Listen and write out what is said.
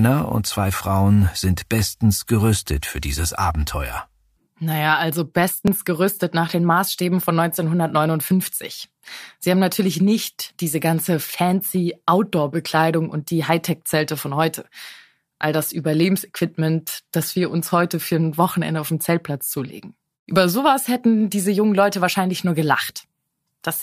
Männer und zwei Frauen sind bestens gerüstet für dieses Abenteuer. Naja, also bestens gerüstet nach den Maßstäben von 1959. Sie haben natürlich nicht diese ganze fancy Outdoor-Bekleidung und die Hightech-Zelte von heute all das Überlebensequipment, das wir uns heute für ein Wochenende auf dem Zeltplatz zulegen. Über sowas hätten diese jungen Leute wahrscheinlich nur gelacht. Das